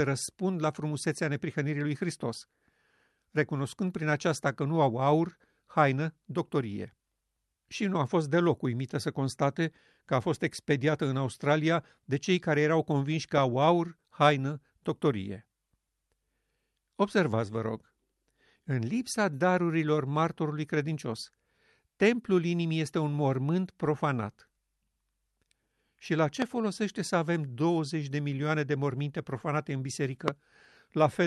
răspund la frumusețea neprihănirii lui Hristos, recunoscând prin aceasta că nu au aur, haină, doctorie. Și nu a fost deloc uimită să constate că a fost expediată în Australia de cei care erau convinși că au aur, haină, doctorie. Observați, vă rog, în lipsa darurilor martorului credincios, templul inimii este un mormânt profanat – și la ce folosește să avem 20 de milioane de morminte profanate în biserică, la fel